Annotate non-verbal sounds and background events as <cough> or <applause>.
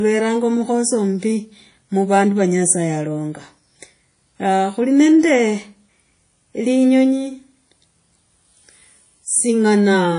lileranga omukhoso ombo muvandu va nyasaye yalonga, <hesitation> khuli nende linyonyi singana